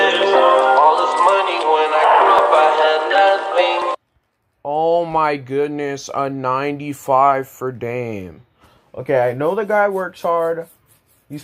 my goodness, a 95 for Dame. Okay, I know the guy works hard. He's